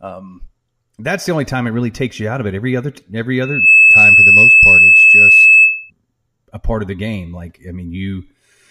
um, that's the only time it really takes you out of it. Every other every other time, for the most part, it's just a part of the game. Like I mean, you